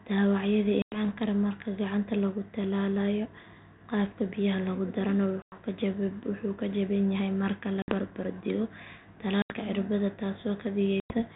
dhaawacyada kara marka gacanta lagu tallaalayo qaabka biyaha lagu darana wuxuu ka jaban yahay marka la barbar dhigo tallaalka cirbadda taasoo ka dhigaysa